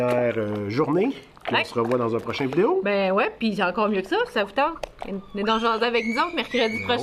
journées on se revoit dans un prochaine vidéo. Ben ouais, puis encore mieux que ça, ça vous tente. On est dans avec nous autres mercredi ben